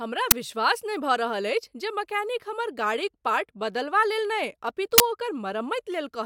हमरा विश्वास नहि भऽ रहल अछि जे मैकेनिक हमर गाड़ीक पार्ट बदलवा लेल नहि अपितु ओकर मरम्मति लेल